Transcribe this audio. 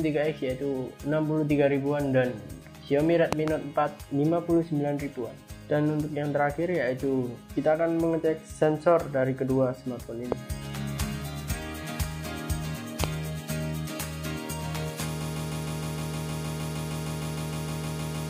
M3X yaitu 63 ribuan dan Xiaomi Redmi Note 4 59 ribuan dan untuk yang terakhir yaitu kita akan mengecek sensor dari kedua smartphone ini